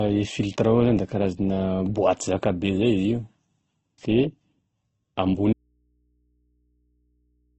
E filtre à eau zany da karazana boaty zakabe izy io de ambony